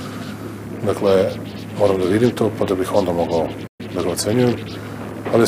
Dakle, moram da vidim to, pa da bih onda mogao da ga ocenjujem. Ali